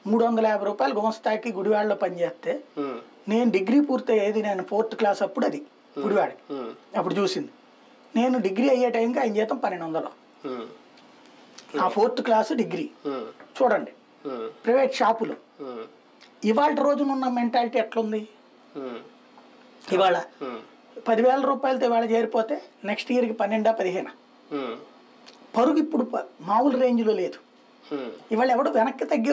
మూడు వందల యాభై రూపాయలు గుమస్తాకి గుడివాడలో పనిచేస్తే నేను డిగ్రీ పూర్తయ్యేది నేను ఫోర్త్ క్లాస్ అప్పుడు అది గుడివాడ అప్పుడు చూసింది నేను డిగ్రీ అయ్యే టైంకి ఆయన జీతం పన్నెండు వందలు ఆ ఫోర్త్ క్లాస్ డిగ్రీ చూడండి ప్రైవేట్ షాపులు ఇవాళ రోజునున్న మెంటాలిటీ ఎట్లుంది ఇవాళ పదివేల రూపాయలతో ఇవాళ చేరిపోతే నెక్స్ట్ ఇయర్కి పన్నెండా పదిహేన పరుగు ఇప్పుడు మామూలు రేంజ్లో లేదు ఇవాళ ఎవడు వెనక్కి తగ్గే